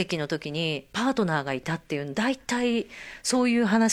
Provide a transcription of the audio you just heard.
期の時にパートナーがいたっていう大体そういう話